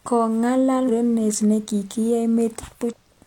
Kogong'alaal murenet ne kigieny metit puch